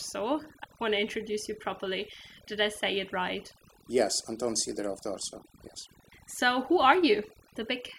Dorso. I want to introduce you properly. Did I say it right? Yes, Anton Sidoroff-Dorso. Yes. So, who are you? The big